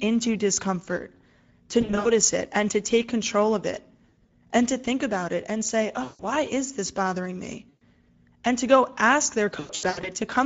into discomfort, to notice it, and to take control of it, and to think about it and say, oh, why is this bothering me? And to go ask their coach about it, to come